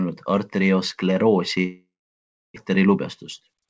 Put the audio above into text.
arterioskleroosi arterilubjastust.